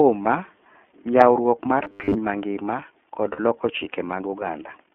boma, yawruok mar piny mangima, kod loko chike mag oganda